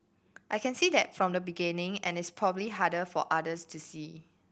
I can see that from the beginning and it's probably harder for others to see